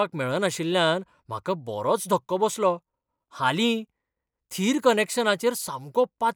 मेळनाशिल्ल्यान म्हाका बरोच धक्को बसलो. हालीं, थीर कनॅक्शनाचेर सामको